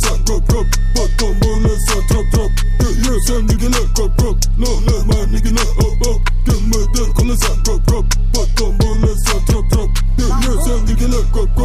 us out grub grub Bottom bullets out drop drop Yeah yeah Sam nigga look grub grub No no my nigga no oh oh Get nigga look crop crop